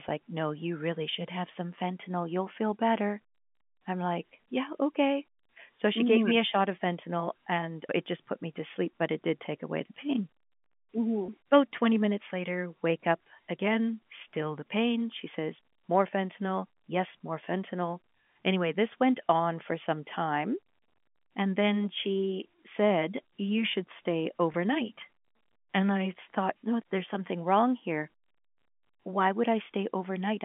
like, No, you really should have some fentanyl. You'll feel better. I'm like, Yeah, okay. So she gave mm-hmm. me a shot of fentanyl and it just put me to sleep, but it did take away the pain. Mm-hmm. About 20 minutes later, wake up again, still the pain. She says, More fentanyl. Yes, more fentanyl. Anyway, this went on for some time. And then she said, You should stay overnight. And I thought, No, there's something wrong here. Why would I stay overnight?